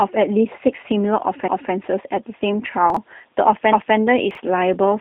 of at least six similar offences at the same trial the offender is liable